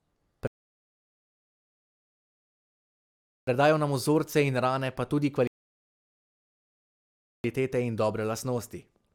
Predajo nam vzorce in rane pa tudi kvalitete in dobre lastnosti.